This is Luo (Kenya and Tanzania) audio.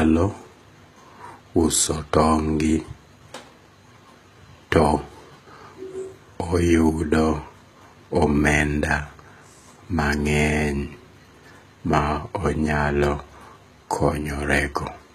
uso tong' gi to oyudo omenda mang'eny ma onyalo konyorego